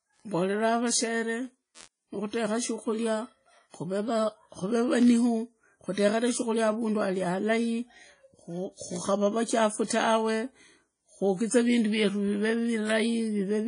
Mborera vashere nukhutekha shikhuria kuvee vaniu, khutekhere shikuria avundi ali halai, khukhara vachafu tawe, kwogize vindu vyeru vive virai vive,